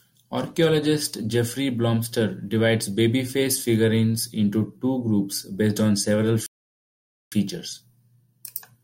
Archaeologist Jeffrey Blomster divides baby-face figurines into two groups based on several features.